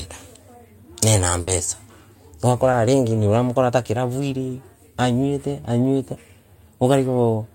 ena mbeca ogakora ringi niuramokora takiravuira anyuate anyate okarigwo